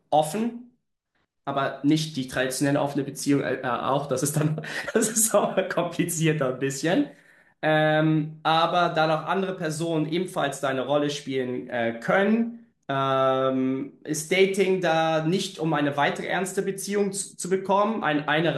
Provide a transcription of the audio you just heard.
offen aber nicht die traditionelle offene Beziehung äh, äh, auch. Das ist dann, das ist auch komplizierter ein bisschen. Ähm, aber da noch andere Personen ebenfalls da eine Rolle spielen äh, können, ähm, ist Dating da nicht, um eine weitere ernste Beziehung zu, zu bekommen. Ein, eine